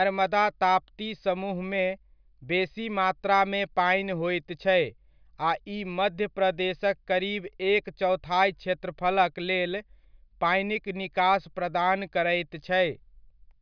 नर्मदा ताप्ती समूहमे, बेसी मात्रामे पानि होइत छै आ ई मध्य प्रदेशक करीब एक चौथाइ क्षेत्रफलक लेल पानिक निकास प्रदान करैत छै।